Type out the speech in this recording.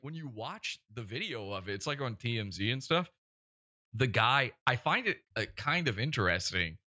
When you watch the video of it, it's like on TMZ and stuff. The guy, I find it uh, kind of interesting.